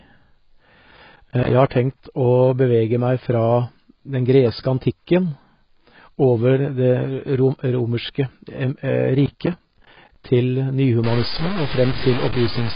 Jeg har tenkt å bevege meg fra den greske antikken, over det rom romerske riket, til nyhumanismen og frem til opplysningstiden.